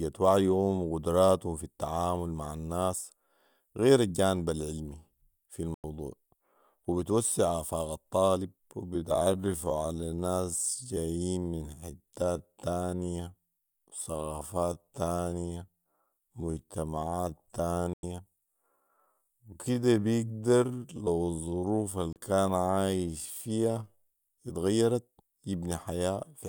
وعيهم وقدراتهم في التعامل مع الناس غير الجانب العلمي في الموضوع وبتوسع افاق الطالب وبتعرفه علي ناس جايين من حتات تانيه وثقافات تانيه ومجتمعات تانيه وكده بيقدر لو الظروف الكان عايش فيها اتغيرت يبني حياه في